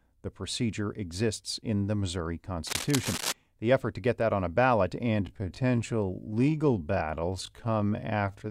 the procedure exists in the Missouri Constitution. The effort to get that on a ballot and potential legal battles come after